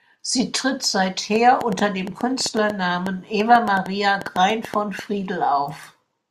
Sie tritt seither unter dem Künstlernamen "Eva-Maria Grein von Friedl" auf.